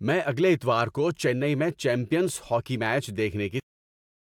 میں اگلے اتوار کو چنئی میں چیمپئنز ہاکی میچ دیکھنے کی